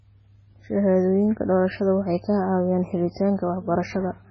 Shahaadooyinka dhalashada waxay ka caawiyaan helitaanka waxbarashada.